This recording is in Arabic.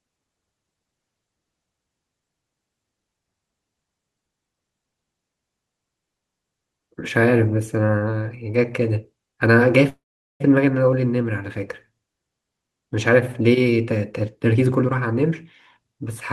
مش عارف بس أنا جت كده أنا جاي في دماغي إن أنا أقول النمر على فكرة مش عارف ليه ت- ت- تركيزي كله راح على النمر بس